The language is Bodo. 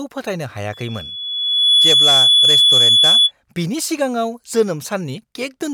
फोथायनो हायाखैमोन जेब्ला रेस्ट'रेन्टआ बिनि सिगाङाव जोनोम साननि केक